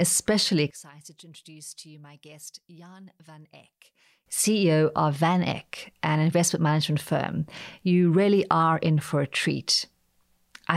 especially excited to introduce to you my guest, Jan van Eck, CEO of Van Eck, an investment management firm. You really are in for a treat. I